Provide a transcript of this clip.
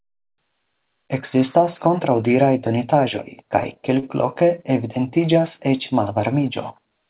Ekzistas kontraŭdiraj donitaĵoj, kaj kelkloke evidentiĝas eĉ malvarmiĝo.